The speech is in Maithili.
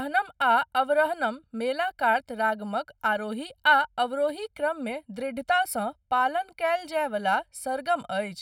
रहनम आ अवरहनम मेलाकार्त रागमक आरोही आ अवरोही क्रममे दृढ़तासँ पालन कयल जाय वला सरगम अछि।